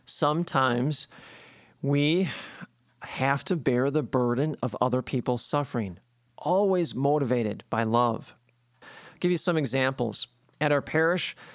Sometimes we have to bear the burden of other people's suffering, always motivated by love. I'll give you some examples. At our parish,